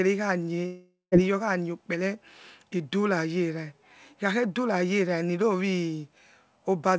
riyokhanie ukpere idurayera ikhakhe durayerane irue